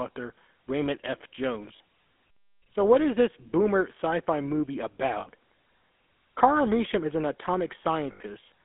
author Raymond F. Jones, so, what is this boomer sci fi movie about? Cal Meacham is an atomic scientist.